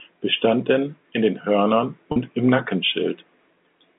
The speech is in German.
bestanden in den Hörnern und im Nackenschild.